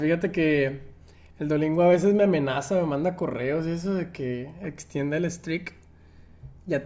fíjate que el Dolingo a veces me amenaza, me manda correos y eso de que extienda el streak. Ya